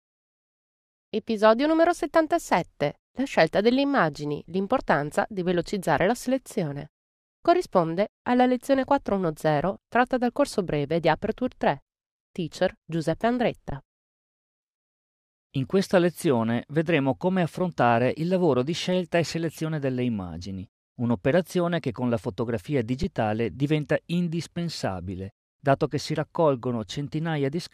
Episodio numero 77. La scelta delle immagini, l'importanza di velocizzare la selezione. Corrisponde alla lezione 410 tratta dal corso breve di Aperture 3. Teacher Giuseppe Andretta. In questa lezione vedremo come affrontare il lavoro di scelta e selezione delle immagini, un'operazione che con la fotografia digitale diventa indispensabile, dato che si raccolgono centinaia di